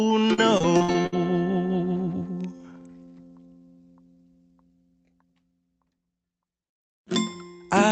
no. I